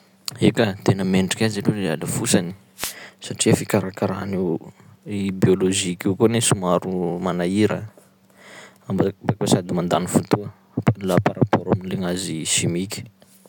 Eka, tena mendrika azy aloha le alafosany satria fikarakara an'io biologique io koa ane somaro manahira. Mba- bakeo sady mandany fotoa pa- laha par rapport am'le gnazy chimique.